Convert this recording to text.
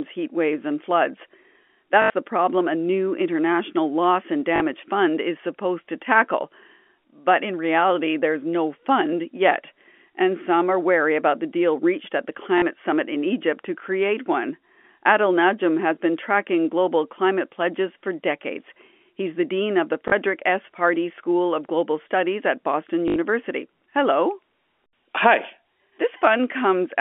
heat waves, and floods? That's the problem a new international loss and damage fund is supposed to tackle. But in reality, there's no fund yet, and some are wary about the deal reached at the climate summit in Egypt to create one. Adil Najam has been tracking global climate pledges for decades. He's the Dean of the Frederick S. Pardee School of Global Studies at Boston University. Hello. Hi. This fund comes